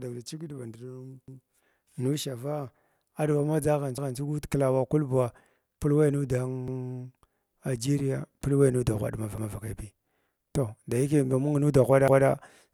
kasak da chigit ba ndar mu nushavaa arba hadʒaghani dʒag kuud klawa kul-buwa pilaway nuddann a jiriya pilwui nuda ghwaɗ man vakai bi toh dayake ndʒa mung nudah shwaɗa